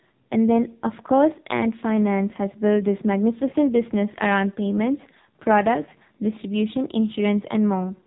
and then of course Ant Financial has built this magnificent business around payments product distribution insurance and more